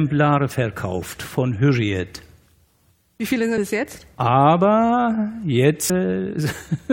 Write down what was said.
Exemplare verkauft von Hürriyet. Wie viele sind es jetzt? Aber jetzt, äh,